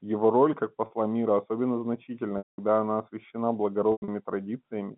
Его роль как посла мира особенно значительна, когда она освящена благородными традициями